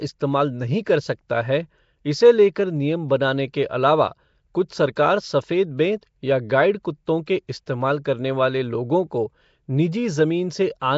इस्तेमाल नहीं कर सकता है, इसे लेकर नियम बनाने के अलावा कुछ सरकार सफ़ेद बेंत या गाइड कुत्तों के इस्तेमाल करने वाले लोगों को निजी ज़मीन से आने